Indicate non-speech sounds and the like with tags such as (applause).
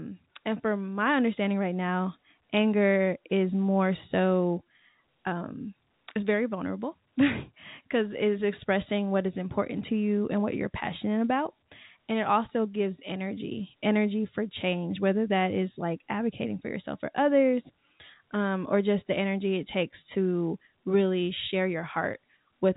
and for my understanding right now anger is more so um it's very vulnerable because (laughs) it is expressing what is important to you and what you're passionate about and it also gives energy energy for change whether that is like advocating for yourself or others um, or just the energy it takes to really share your heart with